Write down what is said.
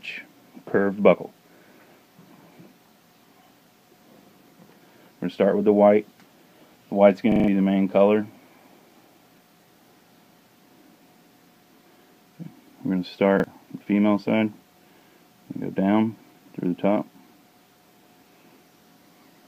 curved buckle. We're going to start with the white. The white's going to be the main color. We're going to start the female side, go down through the top.